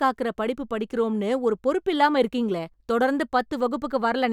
காக்கிற படிப்பு படிக்கிறோம்னு ஒரு பொறுப்பு இல்லாம இருக்கீங்களே, தொடர்ந்து பத்து வகுப்புக்கு வரல